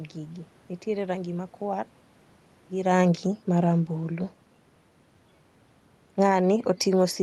gigi nitiere rangi makwar gi rangi marambulu. Ng'ani otingo simu